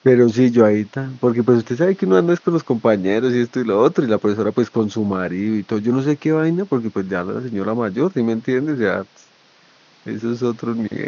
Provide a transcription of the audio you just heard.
pero sí, yo ahí tan, porque pues usted sabe que uno anda es con los compañeros y esto y lo otro, y la profesora pues con su marido y todo, yo no sé qué vaina, porque pues ya la señora mayor, ¿sí me entiendes? ya eso es otro nivel,